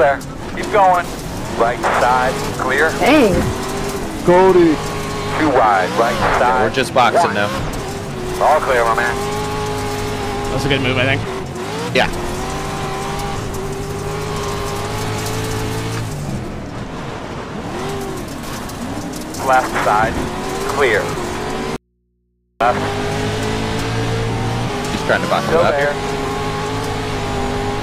there. Keep going. Right side. Clear. Hey. Cody. Too wide. Right side. Yeah, we're just boxing them. now. All clear, my man. That's a good move, I think. Yeah. Left side. Clear. left the box Still up. There.